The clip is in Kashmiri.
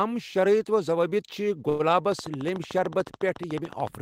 کٔمۍ شرائط و ضوابط چھِ گُلابس لیٚنٛبۍ شربت پٮ۪ٹھ ییٚمہِ آفر خٲطرٕ؟